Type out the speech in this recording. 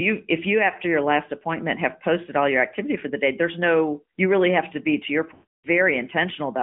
you if you after your last appointment have posted all your activity for the day, there's no you really have to be to your point very intentional about